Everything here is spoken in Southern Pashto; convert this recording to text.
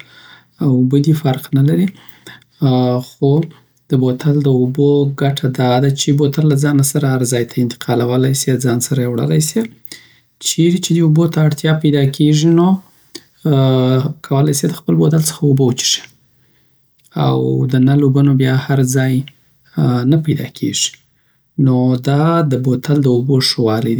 اوبه دی فرق نلری خو د بوتل د اوبو ګټه داده چی بوتل د ځانه سره هرځای ته انتقالولای سی، ځان سره یی وړلای سی، چیری چی دی اوبوته اړتیاپیداکیږی نو کولای سی د خپل بوتل څخه اوبه وچښیی او دنل اوبه نو بیا هرځای نه پیداکیږی نو دا د بوتل داوبو ښه والی